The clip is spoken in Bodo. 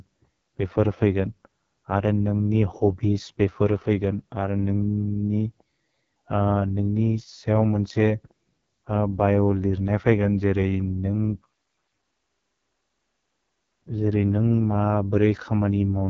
प्रेफेर् फैगन्, अरे नन्गि होब्बिएस् प्रेफेर् फैगन्, अरे नन्गि, नन्गि स्ओ मन् त्से बयो लिर् ने फैगन्, जेरे नन्ग्, जेरे नन्ग् मा बोरे खमनि मौन